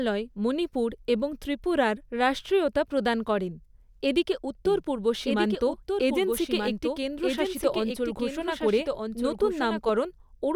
মণিপুর এবং ত্রিপুরার রাষ্ট্রীয়তা প্রদান করেন, এদিকে উত্তর পূর্ব সীমান্ত এজেন্সিকে একটি কেন্দ্রশাসিত অঞ্চল ঘোষণা করে নতুন নামকরণ